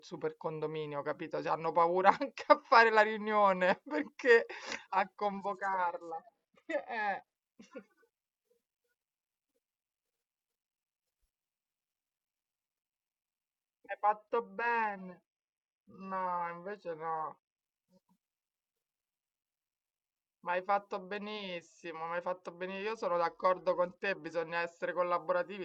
super condominio, capito? Cioè, hanno paura anche a fare la riunione perché a convocarla. Eh, hai fatto bene. No, invece no. Ma hai fatto benissimo, ma hai fatto benissimo. Io sono d'accordo con te, bisogna essere collaborativi,